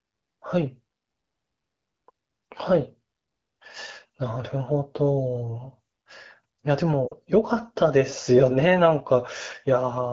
はい。はい。なるほど。いや、でも、良かったですよね。なんか、いやー、